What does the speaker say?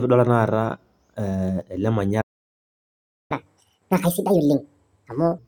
pee idol tenakata pee idol ele manyara naa aisidai oleng' amu